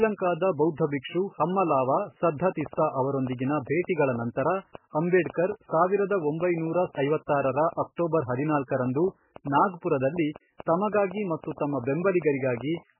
ಶ್ರೀಲಂಕಾದ ಬೌದ್ಧ ಭಿಕ್ಷು ಹಮ್ಮಲಾವಾ ಸದ್ಧಾತಿಸ್ಸಾ ಅವರೊಂದಿಗಿನ ಭೇಟಿಗಳ ನಂತರ, ಅಂಬೇಡ್ಕರ್ ಸಾವಿರದ ಒಂಬೈನೂರ ಐವತ್ತಾರರ ಅಕ್ಟೋಬರ್ ಹದಿನಾಲ್ಕರಂದು ನಾಗ್ಪುರದಲ್ಲಿ ತಮಗಾಗಿ ಮತ್ತು ತಮ್ಮ ಬೆಂಬಲಿಗರಿಗಾಗಿ